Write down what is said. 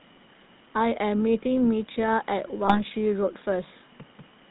I am meeting Myrta at Wan Shih Road first